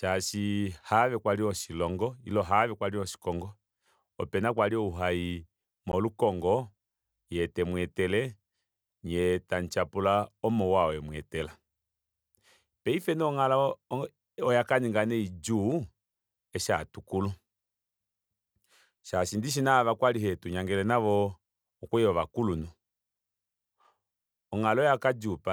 shaashi haave kwali hoshilongo ile haave kwali hoshikongo opena kwali oo hayi molukongo yee temweetele nyee tamutyapula omauwa oo emweetela paife onghalo oyakaninga nee idjuu eshi hatukulu shaashi ndishi naava kwali have tunyangele navo okwali ovakulunhu onghalo oyakadjuupala